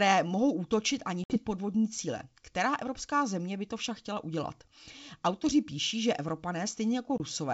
které mohou útočit a ničit podvodní cíle. Která evropská země by to však chtěla udělat? Autoři píší, že Evropané, stejně jako Rusové,